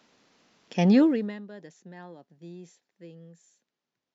can you remember the smell of these things